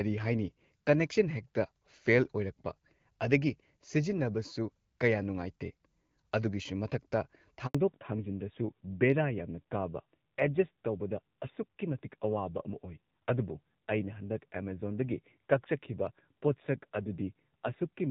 ꯀꯔꯤ ꯍꯥꯏꯅꯤ ꯀꯅꯦꯛꯁꯟ ꯍꯦꯛꯇ ꯐꯦꯜ ꯑꯣꯏꯔꯛꯄ ꯑꯗꯒꯤ ꯁꯤꯖꯤꯟꯅꯕꯁꯨ ꯀꯌꯥ ꯅꯨꯉꯥꯏꯇꯦ ꯑꯗꯨꯒꯤꯁꯨ ꯃꯊꯛꯇ ꯊꯥꯡꯗꯣꯛ ꯊꯥꯡꯖꯤꯟꯗꯁꯨ ꯕꯦꯔꯥ ꯌꯥꯝꯅ ꯀꯥꯕ ꯑꯦꯗꯖꯁ ꯇꯧꯕꯗ ꯑꯁꯨꯛꯀꯤ ꯃꯇꯤꯛ ꯑꯋꯥꯕ ꯑꯃ ꯑꯣꯏ ꯑꯗꯨꯕꯨ ꯑꯩꯅ ꯍꯟꯗꯛ ꯑꯦꯃꯖꯣꯟꯗꯒꯤ ꯀꯛꯆꯈꯤꯕ ꯄꯣꯠꯁꯛ ꯑꯗꯨꯗꯤ ꯑꯁꯨꯛꯀꯤ